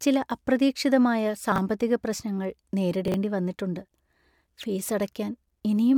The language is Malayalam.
ചില അപ്രതീക്ഷിതമായ സാമ്പത്തിക പ്രശ്‌നങ്ങൾ നേരിടേണ്ടി വന്നിട്ടുണ്ട്, ഫീസ് അടയ്ക്കാന്‍ ഇനിയും